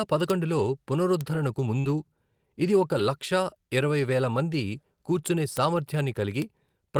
పదకొండులో పునరుద్ధరణకు ముందు, ఇది ఒక లక్ష ఇరవై వేల మంది కూర్చునే సామర్థ్యాన్ని కలిగి,